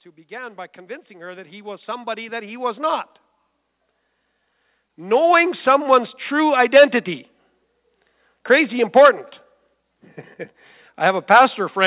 who began by convincing her that he was somebody that he was not. Knowing someone's true identity, crazy important. I have a pastor